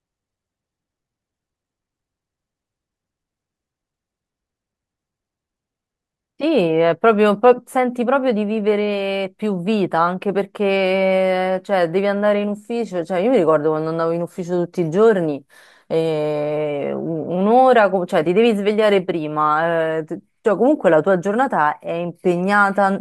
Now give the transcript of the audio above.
Sì, è proprio, pro- senti proprio di vivere più vita, anche perché cioè, devi andare in ufficio. Cioè, io mi ricordo quando andavo in ufficio tutti i giorni, eh, un- un'ora, co- cioè ti devi svegliare prima. eh, t- cioè, comunque la tua giornata è impegnata